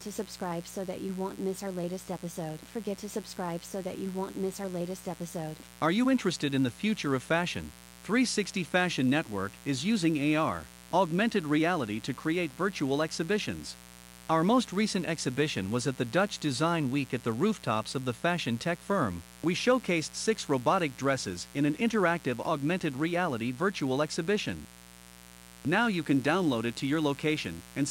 to subscribe so that you won't miss our latest episode. Forget to subscribe so that you won't miss our latest episode. Are you interested in the future of fashion? 360 Fashion Network is using AR, augmented reality to create virtual exhibitions. Our most recent exhibition was at the Dutch Design Week at the rooftops of the Fashion Tech Farm. We showcased six robotic dresses in an interactive augmented reality virtual exhibition. Now you can download it to your location and